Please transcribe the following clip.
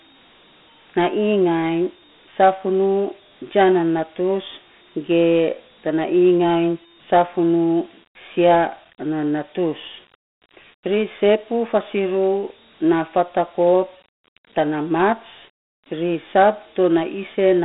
tana ingainy safunuu, jian nanatus ge tana ingainy safunuu sia nanatus. Ri sepuu fasiiru na fatakop tana maats, ri sab to na isen na